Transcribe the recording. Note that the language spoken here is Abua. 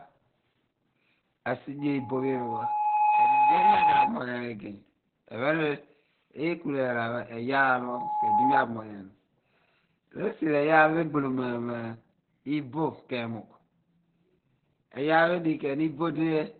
asi dio iboh pho phen pho, adio di mi akar aphomoghian agey ephen eekuna aala pho eyaal ku edi mi aphomoghian wor esi di eyaal pho egbolomaan iboh k'emugh, eyaal pho edighi ken ni iboh di